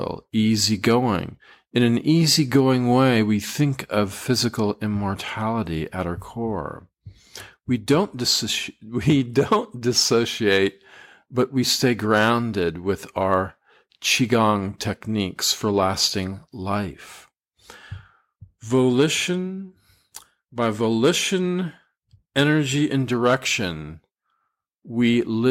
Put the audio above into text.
easy going. In an easy going way, we think of physical immortality at our core. We don't, dissoci- we don't dissociate, but we stay grounded with our Qigong techniques for lasting life. Volition, by volition, energy, and direction, we live